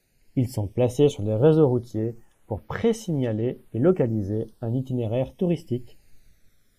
Ils sont placés sur les réseaux routiers pour présignaler et localiser un itinéraire touristique.